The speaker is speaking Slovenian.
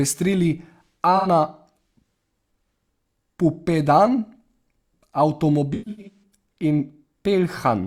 popestrili Ana Pupedan, Avtomobili in Pelhan.